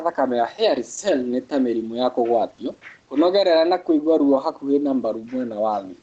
thakame ya hairy cell nĩ ta mĩrimũ ya kũgwatio, kũnogerera na kũigua ruo hakuhĩ na mbaru mwena wa thĩ.